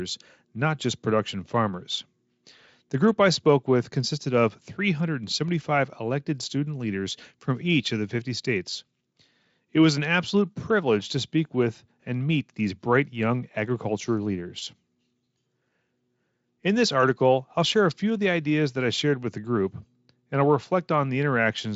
not just production farmers. The group I spoke with consisted of 375 elected student leaders from each of the 50 states. It was an absolute privilege to speak with and meet these bright young agriculture leaders. In this article, I'll share a few of the ideas that I shared with the group, and I'll reflect on the interactions